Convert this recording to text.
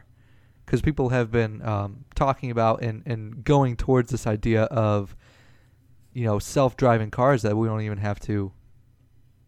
because people have been um, talking about and, and going towards this idea of you know self-driving cars that we don't even have to